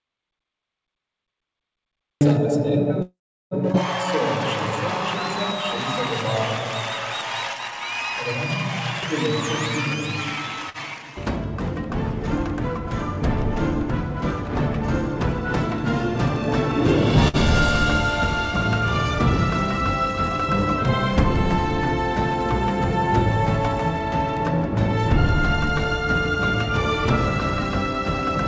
Alexandre c'est.